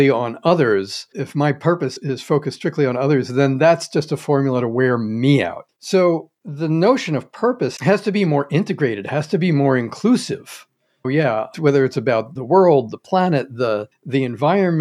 on others, if my purpose is focused strictly on others, then that's just a formula to wear me out. So the notion of purpose has to be more integrated, has to be more inclusive well, yeah, whether it's about the world, the planet, the the environment,